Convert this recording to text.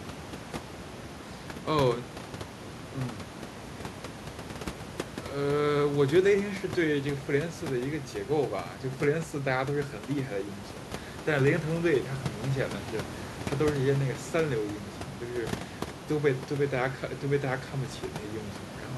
哦，嗯，呃，我觉得雷霆是对这个复联四的一个解构吧。就复联四，大家都是很厉害的英雄，但是雷霆特工队它很明显的是，他都是一些那个三流英雄，就是都被都被大家看都被大家看不起的那些英雄。然后